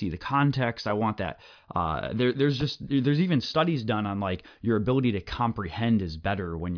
the context. I want that. Uh, there, there's just there's even studies done on like your ability to comprehend is better when